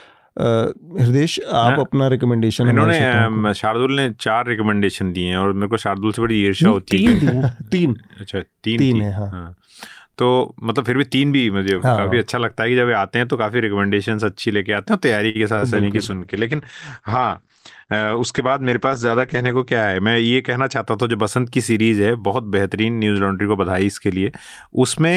हृदेश आप हाँ, अपना रिकमेंडेशन इन्होंने शार्दुल ने चार रिकमेंडेशन दिए हैं और मेरे को शार्दुल से बड़ी ईर्ष्या होती तीन है तीन अच्छा तीन तीन है हाँ।, हाँ। तो मतलब फिर भी तीन भी मुझे हाँ, काफ़ी हाँ। अच्छा लगता है कि जब आते हैं तो काफ़ी रिकमेंडेशन अच्छी लेके आते हैं तैयारी के साथ ऐसा नहीं कि सुन के लेकिन हाँ उसके बाद मेरे पास ज़्यादा कहने को क्या है मैं ये कहना चाहता था जो बसंत की सीरीज़ है बहुत बेहतरीन न्यूज़ लॉन्ड्री को बधाई इसके लिए उसमें